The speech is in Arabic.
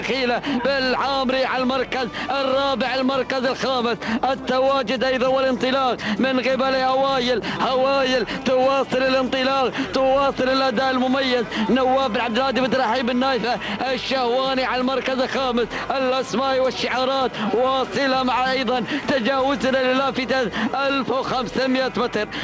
خيلة بالعامري على المركز الرابع المركز الخامس التواجد أيضا والانطلاق من قبل هوايل هوايل تواصل الانطلاق تواصل الأداء المميز نواف بن عبد الهادي بن رحيم النايفة الشهواني على المركز الخامس الأسماء والشعارات واصلة مع أيضا تجاوزنا للافتة 1500 متر